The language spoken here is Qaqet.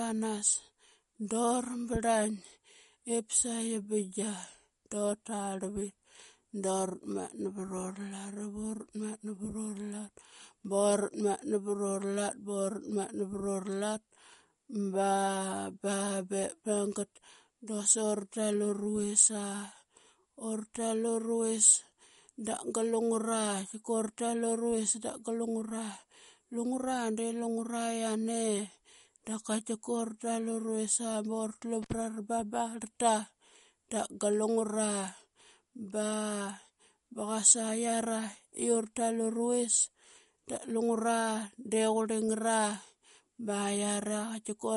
banas, dura banas, dura brlaing. Ip bigia dutarlvit duratmatna varorlat iv uratmatna varorlat boratmatna varorlat, boratmatna varorlat ba, ba bep magat da qasura tal uravis aa, ura tal uruvis da gal lungura. Tikutal uruvis da gal lungura, lungura de lungura yiane. Da katika ura tal uravis aa ba ura tlu vrara ba ma barlta. Da gal lungura ba qasa yiar i urutal uruvis da lungura de qurli ngara ba yiare qaitka